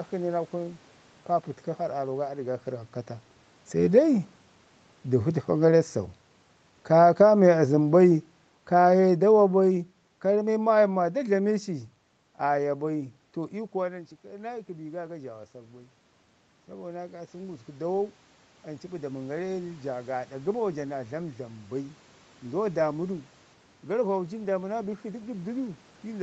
akshi ne na kun pari aarro ga aa ɗəgak shi ryankata sai dai dəvu təfən gara ii səsau, kaya ka me azəm bai, kaa ye dawa bai, ka rami maayin mo da dlami ci, aa ya bai, to iyu kuwa nan cu na iki bi ga jamasak bai. Sabo naa kaasan gusku dawau an cu ɓədamən gare ja gaaɗa gəmo, ja naa dlamdlam bai ndo daamu du. Garvaucin daamu naa bikshi zara dəɓdu du ii ndo